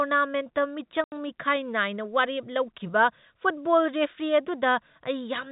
ꯇꯣꯔꯅꯥꯃꯦꯟꯠꯇ ꯃꯤꯆꯪ ꯃꯤꯈꯥꯏ ꯅꯥꯏꯅ ꯋꯥꯔꯦꯞ ꯂꯧꯈꯤꯕ ꯐꯨꯠꯕꯣꯜ ꯔꯦꯐ꯭ꯔꯤ ꯑꯗꯨꯗ ꯑꯩ ꯌꯥꯝꯅ